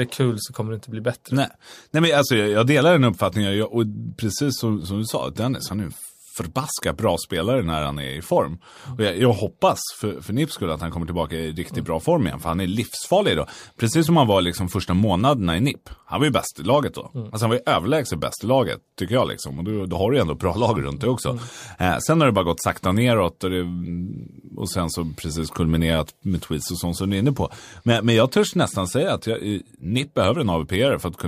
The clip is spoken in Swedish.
det är kul så kommer det inte bli bättre. Nej, Nej men alltså jag, jag delar den uppfattningen jag, och precis som, som du sa, Dennis, han är en förbaskat bra spelare när han är i form. Och jag, jag hoppas för, för Nips skull att han kommer tillbaka i riktigt bra form igen, för han är livsfarlig då. Precis som han var liksom första månaderna i NIP. Han var ju bäst i laget då. Mm. Alltså han var ju överlägset bäst i laget, tycker jag liksom. Och då, då har du ju ändå bra lag runt dig också. Mm. Eh, sen har det bara gått sakta neråt och, det, och sen så precis kulminerat med tweets och sånt som du är inne på. Men, men jag törs nästan säga att jag, eh, NIP behöver en AWP-are för att